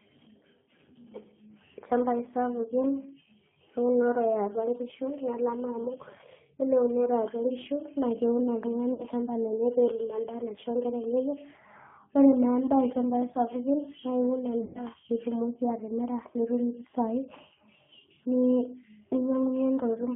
ilchambai sapukin, eunore eatua nkishu nelama amu, yiolo eunore eatua nkishu, na keun oltung'ani olchamba lenye peetum endaa naisho nkera enyenyek. Ore na enda olchambai sapukin, na iun endaa pitumoki atimira nitum impisai, ninyang'unye ntokiting'